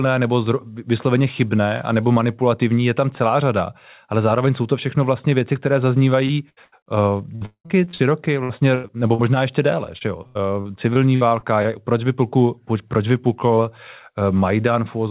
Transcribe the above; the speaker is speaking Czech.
nebo zro, vysloveně chybné a nebo manipulativní, je tam celá řada, ale zároveň jsou to všechno vlastně věci, které zaznívají Eh, dva roky, tři roky vlastně, nebo možná ještě déle, že jo? Eh, civilní válka, proč vypukl, proč vypukl eh, Majdan v